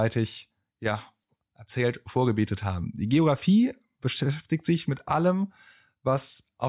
gegenseitig ja, erzählt, vorgebetet haben. Die Geografie beschäftigt sich mit allem, was auf